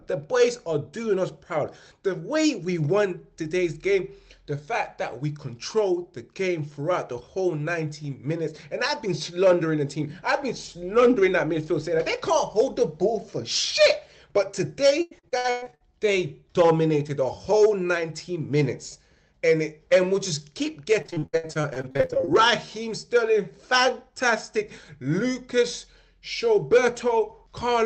The boys are doing us proud. The way we won today's game the fact that we controlled the game throughout the whole 90 minutes, and I've been slandering the team. I've been slandering that midfield, saying that they can't hold the ball for shit. But today, guys, they dominated the whole 90 minutes. And, it, and we'll just keep getting better and better. Raheem Sterling, fantastic. Lucas Schoberto,